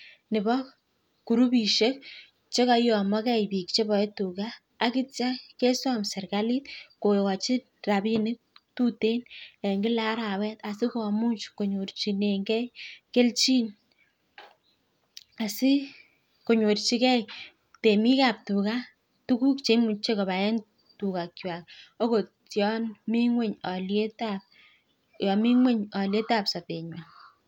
nebo kurupishek chekaiyomiagei biik cheboei tuga akitio kesom serkalit kokochi rapinik tuteen en kila arawet asi komuch konyorchinegei asikonyorchikei tyemikab tuga tuguk cheboe tuga akot yo mi ng'weny olietab sobeng'wai.